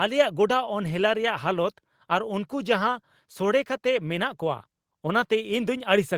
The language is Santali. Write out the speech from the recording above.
ᱟᱞᱮᱭᱟᱜ ᱜᱚᱰᱟ ᱚᱱᱦᱮᱞᱟ ᱨᱮᱭᱟᱜ ᱦᱟᱞᱚᱛ ᱟᱨ ᱩᱱᱠᱩ ᱡᱟᱦᱟᱸ ᱥᱚᱲᱮ ᱠᱟᱛᱮ ᱢᱮᱱᱟᱜ ᱠᱚᱣᱟ ᱚᱱᱟᱛᱮ ᱤᱧᱫᱩᱧ ᱟᱹᱲᱤᱥ